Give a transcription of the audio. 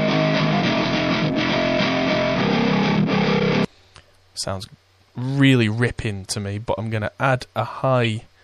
Sounds really ripping to me, but I'm going to add a high